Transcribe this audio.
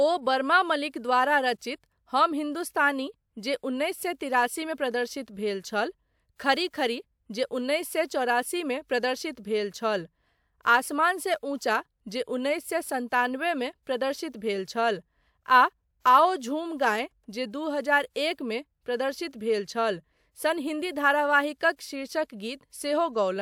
ओ बरमा मलिक द्वारा रचित हम हिन्दुस्तानी जे उन्नैस सए तिरासी मे प्रदर्शित भेल छल , खरी खरी जे उन्नैस सए चौरासी मे प्रदर्शित भेल छल, आसमान से ऊँचा जे उन्नैस सए सन्तानबे मे प्रदर्शित भेल छल आ आओ झूम गाए जे दू हजार एक मे प्रदर्शित भेल छल सन हिन्दी धारावाहिकक शीर्षक गीत सेहो गौलनि।